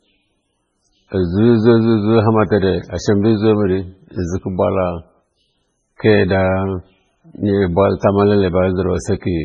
ajwa na ajwa-ajwa hamata de asham be jwama inha mata de a shwaba da in jika bwa la le ba jirwa a da sikena